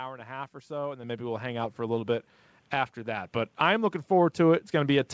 hour and a half or so, and then maybe we'll hang out for a little bit after that. But I'm looking forward to it. It's going to be a